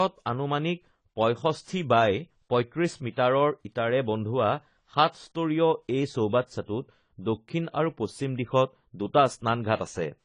আনুমানিক পঁয়ষষ্ঠি বাই পঁয়ত্ৰিছ মিটাৰৰ ইটাৰে বন্ধোৱা সাত-স্তৰীয় এই চৌবাচ্চাটোত দক্ষিণ আৰু পশ্চিম দিশত দুটা স্নান ঘাট আছে